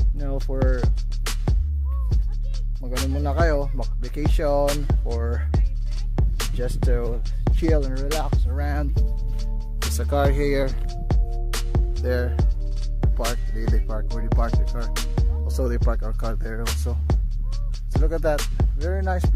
you know for magano muna kayo, mag vacation or just to chill and relax around. There's a car here, there, park, they, they park where they park the car. Also they park our car there also. So look at that, very nice